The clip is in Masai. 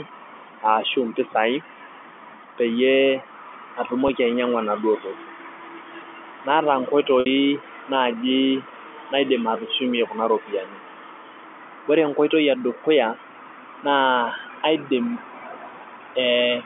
shu imoisai, peyie atumoki ainyiang'u enaduoo toki. naata nkoitoi naaji naidim atushumie kunaropiyiani, ore nekoitoi edukya naa aidim, ee